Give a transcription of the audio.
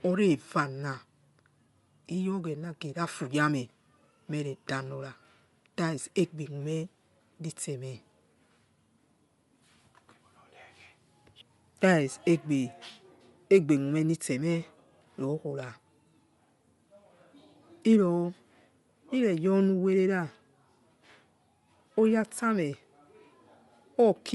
hore efa na iyo o ghene ghe rafu yame miere dalona that's ougbe lhuume li itse me li itse me hie yere oluwere re oyasai me okiri